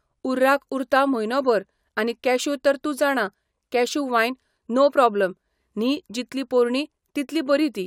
उर्राक उरता म्हयनो भर आनी कॅश्यू तर तूं जाणां कॅश्यू वायन नो प्रोबलम न्ही जितली पोरणी तितली बरी ती